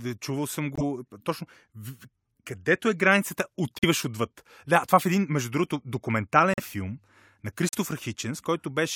чувал съм го. Точно, където е границата, отиваш отвъд. Да, това в един, между другото, документален филм, на Кристоф Хиченс, който